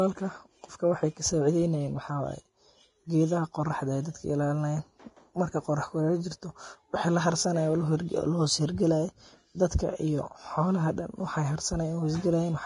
talaalka qofka waxeey kasaacidey nayaan waxaa waye, geedaha qoraxda ayeey dadka ka ilaalinaayan, marka qorax kuleel jirto waxa laharsanaay oo lahoos hergalaay dadka iyo xoolaha dan waxeey hoos hergalaayan